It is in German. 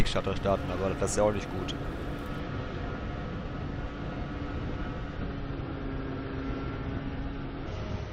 Kickstarter starten, aber das ist ja auch nicht gut.